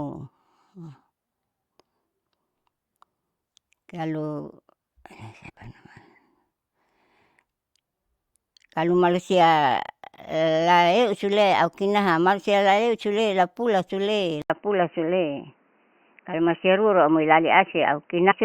kalo kalo malusia laeu esule au kinaha malusia laeusule lapula sole lapula sole. Kalo malusiaru amoi laliasi aukinaha malusia